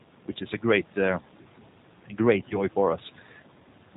which is a great uh, great joy for us.